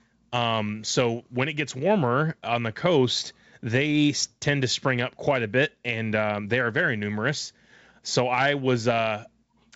Um, so when it gets warmer on the coast, they tend to spring up quite a bit and um, they are very numerous. So I was uh,